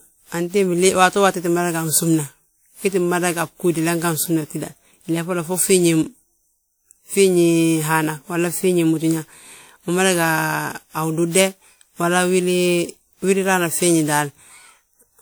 Antimbi waato waati ii ttin mada ga a ginsúmna, ii ttin mada ga a bgúudi inan ga a ginsúmna ftída flee folo, fo fiiñi hana fo fiiñi mújina. Umada ga a ududde, walla wili raana fiiñe daal,